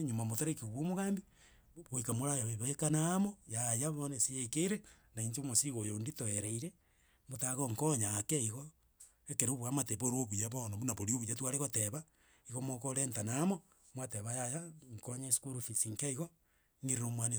nyuma motaraikiwa omogambi, goika morayebebeka na amo, yaya bono ase yaikeire, na inche omosigo oyo onditoereire, motagonkonya ake igo, ekero oboamate boro obuya buna bori obuya twaregoteba, igo mokorentana amo, mwateba yaya nkonye eschool fees nke igo, ng'irere omwana